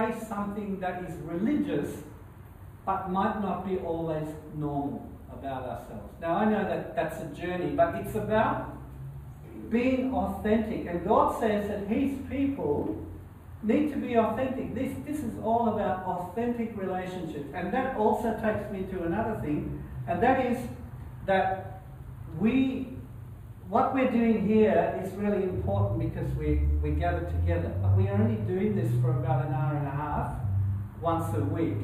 something that is religious but might not be always normal about ourselves. Now, I know that that's a journey, but it's about being authentic. And God says that His people need to be authentic. This, this is all about authentic relationships. And that also takes me to another thing, and that is that we what we're doing here is really important because we, we gather together, but we're only doing this for about an hour and a half once a week.